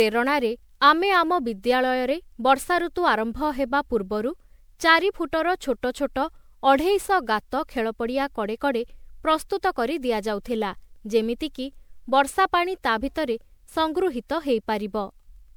ପ୍ରେରଣାରେ ଆମେ ଆମ ବିଦ୍ୟାଳୟରେ ବର୍ଷାଋତୁ ଆରମ୍ଭ ହେବା ପୂର୍ବରୁ ଚାରି ଫୁଟର ଛୋଟ ଛୋଟ ଅଢ଼େଇଶ ଗାତ ଖେଳପଡ଼ିଆ କଡ଼େ କଡ଼େ ପ୍ରସ୍ତୁତ କରି ଦିଆଯାଉଥିଲା ଯେମିତିକି ବର୍ଷା ପାଣି ତା ଭିତରେ ସଂଗୃହୀତ ହେଇପାରିବ ।